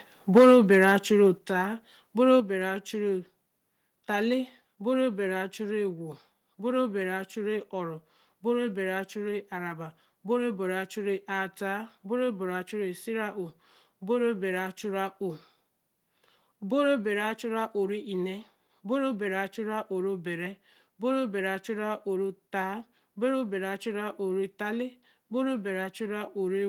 haa obo ree bere a-chuu haa lee obo ree bere a-chuu re e-wo obo ree bere a-chuu re ō-ro obo ree bere a-chuu re aa ra ba obo ree bere a-chuu re aa haa obo ree bere a-chuu re aa haa obo ree bere a-chuu re sie ra ō obo ree bere a-chuu re ō obo ree bere a-chuu re ō re nne obo ree bere a-chuu re ō re bere obo ree bere a-chuu re ō haa obo ree bere a-chuu re ō re haa lee obo ree bere a-chuu re ō re